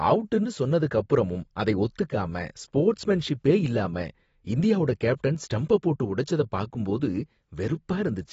அவுட்டுன்னு சொன்னதுக்கு அப்புறமும் அதை ஒத்துக்காம, ஸ்போர்ட்ஸ் மேன்ஷிப்பே இல்லாம இந்தியாவோட கேப்டன் ஸ்டம்ப போட்டு உடைச்சத பாக்கும்போது வெறுப்பா இருந்துச்சு.